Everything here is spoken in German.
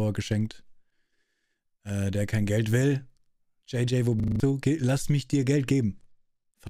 geschenkt, äh, der kein Geld will. JJ, wo bist du? Ge lass mich dir Geld geben.